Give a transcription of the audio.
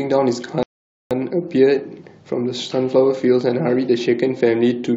down his gun appeared from the sunflower fields and hurried the shaken family to